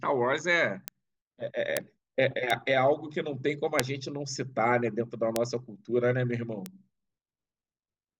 Star Wars é. É, é, é é algo que não tem como a gente não citar, né, dentro da nossa cultura, né, meu irmão?